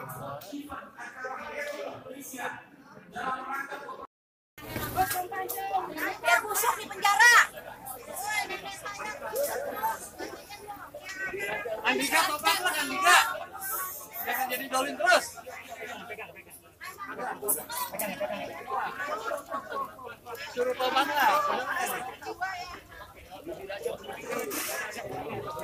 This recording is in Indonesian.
akibat Indonesia dalam rangka eh, busuk di penjara. Andika tobatlah Andika. Jangan jadi dolin terus. Suruh pegang, Suruh